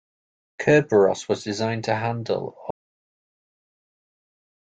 Kerberos was designed to handle